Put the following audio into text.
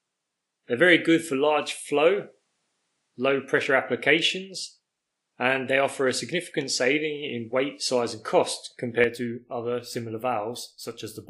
They're very good for large flow, low pressure applications, and they offer a significant saving in weight, size, and cost compared to other similar valves, such as the